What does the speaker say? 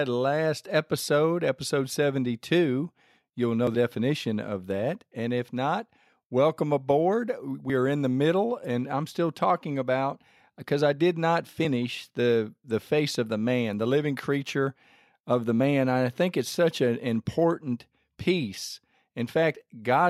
last episode, episode 72, you'll know the definition of that. And if not, welcome aboard. We are in the middle, and I'm still talking about because I did not finish the, the face of the man, the living creature of the man. I think it's such an important piece. In fact, God